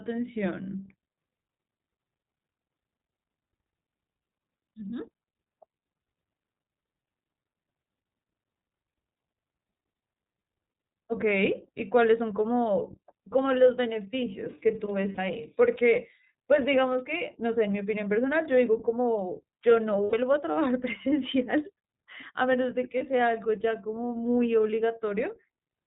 atención? Ujú. Ok, ¿y cuáles son como, como los beneficios que tú ves ahí? Porque, pues digamos que, no sé, en mi opinión personal, yo digo como yo no vuelvo a trabajar presencial a menos de que sea algo ya como muy obligatorio,